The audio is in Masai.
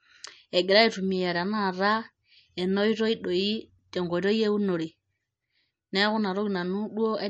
egira aitumia tenakata ena oitoi doi tenkoitoi eunore. Neeku ina toki nanu